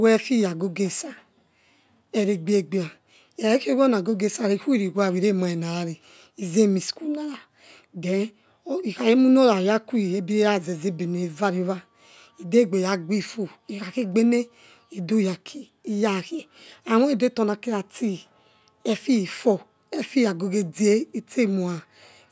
efe agogo esa eregbebia ikake kiowe oni ogoge esa ra ire mare nirare izemi school nara then ikhakhe munora ra kuebireraze zebene ivario wa ide gbe ragb fu ikhakhegebe iduya aki iyakie amoi idetor oni aki rasi efe four fie agoge idge its ewo